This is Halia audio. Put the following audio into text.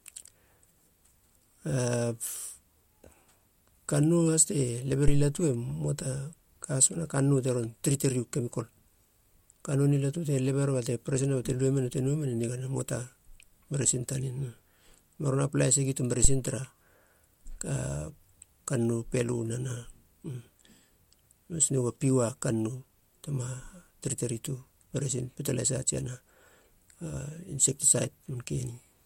kannou hase leberi latu e moata mena kannou te ron trete riu kemikol, kannou ni latu te lebeier bate lue men bate nouemen, nonei te nigana, moata meresin tanen. Ma ron aplai hasegi tu marasin tara kannou, pelö na naha, lie mas nouga panna kannou tema triteri tu meresin petalaisa tsia naha a insektasait,